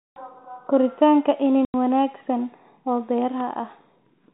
Koritaanka iniin wanaagsan oo beeraha ah.